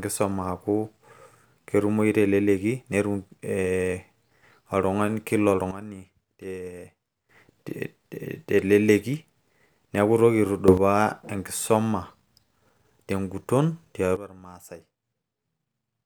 enkisuma aaku ketumoyu teleleki netum oltung'ani kila oltung'ani tee teleleki neeku itoki aitudupaa enkisuma tenguton tiatua irmaasay.